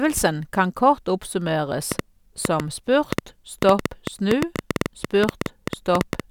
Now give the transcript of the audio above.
Øvelsen kan kort oppsummeres som "spurt, stopp, snu; spurt, stopp,